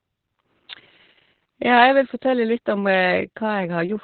Ja, jeg vil fortelle litt om hva jeg har gjort